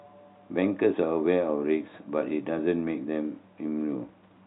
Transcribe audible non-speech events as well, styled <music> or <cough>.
bankers are aware of <unintelligible> but it doesn't make them immune